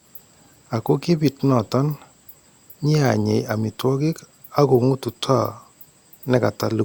Ako kibiit noton , nyeanyei amiitwokik akong'ututoo nekataa